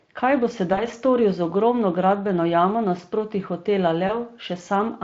Kaj bo sedaj storil z ogromno gradbeno jamo nasproti hotela Lev, še sam